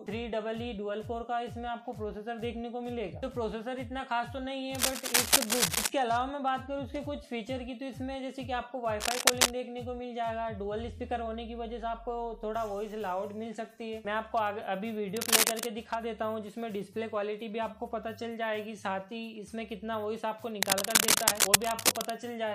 three double E dual core का इसमें आपको प्रोसेसर देखने को मिलेगा तो प्रोसेसर इतना खास तो नहीं है बट इट्स गुड इसके अलावा मैं बात करूँ उसके कुछ फीचर की तो इसमें जैसे कि आपको वाईफाई कॉलिंग देखने को मिल जाएगा डुअल स्पीकर होने की वजह से आपको थोड़ा वॉइस लाउड मिल सकती है मैं आपको अभी वीडियो प्ले करके दिखा देता हूँ जिसमें डिस्प्ले क्वालिटी भी आपको पता चल जाएगी साथ ही इसमें कितना वॉइस आपको निकाल कर देता है वो भी आपको पता चल जाएगा